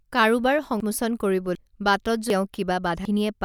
কাৰোবাৰ সংকটমোচন কৰিবলৈ বাটত তেওঁক কিবা বাধা বিঘিনিয়ে